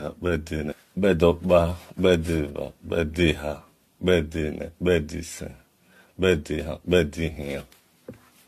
kpede ene kpedisen kpede ehan kpede ihino